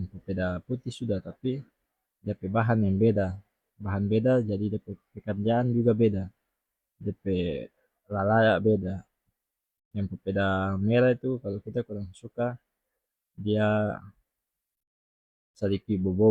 popeda putih sudah tapi dia pe bahan yang beda bahan beda jadi dia pe pekerjaan juga beda dia pe lalah beda yang popeda merah itu kalu kita kurang suka dia sadiki bobou